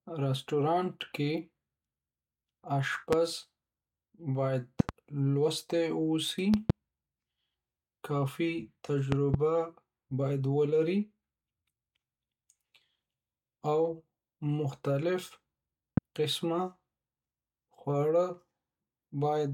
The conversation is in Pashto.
رستورانت کیی اشپز باید لوستی اوسی، کافی تجربه باید ولری او مختلف قسمه خواړه باید